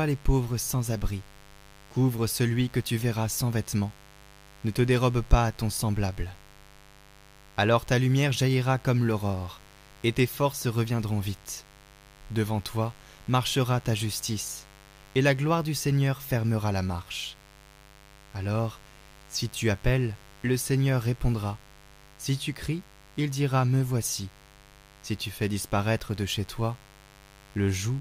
les pauvres sans abri. Couvre celui que tu verras sans vêtements. Ne te dérobe pas à ton semblable. Alors ta lumière jaillira comme l'aurore, et tes forces reviendront vite. Devant toi marchera ta justice, et la gloire du Seigneur fermera la marche. Alors, si tu appelles, le Seigneur répondra, si tu cries, il dira Me voici. Si tu fais disparaître de chez toi le joug,